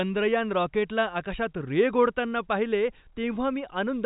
चंद्रयान रॉकेटला आकाशात रेघ ओढताना पाहिले तेव्हा मी आनंदाने